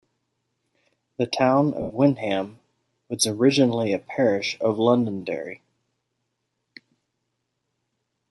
The town of Windham was originally a parish of Londonderry.